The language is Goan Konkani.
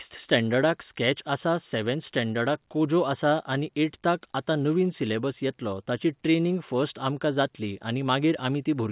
स्टॅण्डर्डाक स्क्रॅच आसा सॅवन्थ स्टॅण्डर्डाक कोजो आसा आनी एठताक आतां नवीन सिलॅबस येतलो ताची ट्रॅनिंग फर्स्ट आमकां जातली आनी मागीर आमी ती